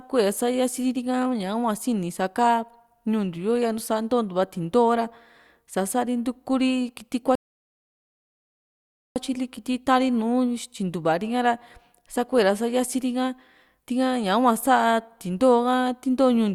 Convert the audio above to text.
kuee sa yaasiri ri´ka ñahua sini sa ka ñuu ntiu yo yanu sa ntoo´ntua tíinto´o ra sa´sa ri ntuku ri kiti kuatyili kiti ta´an ri nùù xintuva ri ra sa kueer a sa yaasiri ri´ka ti´ha ñaa hua sa tíinto´o ha ti nto ñuu